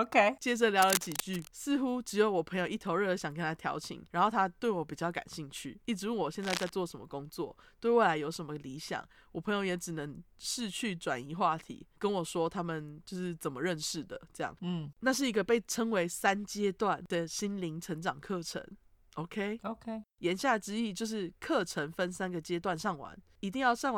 OK，接着聊了几句，似乎只有我朋友一头热，想跟他调情，然后他对我比较感兴趣，一直问我现在在做什么工作，对未来有什么理想。我朋友也只能是去转移话题，跟我说他们就是怎么认识的，这样。嗯，那是一个被称为三阶段的心灵成长课程。OK OK，言下之意就是课程分三个阶段上完，一定要上